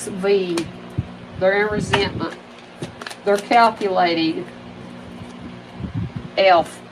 XV. They're in resentment. They're calculating. Elf,